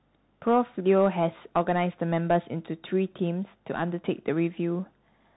Prof Leo has organised the members into three teams to undertake the review